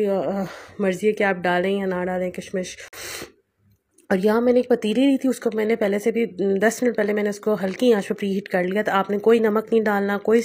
मर्ज़ी है कि आप डालें या ना डालें किशमिश और यहाँ मैंने एक पतीली ली थी उसको मैंने पहले से भी दस मिनट पहले मैंने उसको हल्की आंच पर प्री हीट कर लिया था आपने कोई नमक नहीं डालना कोई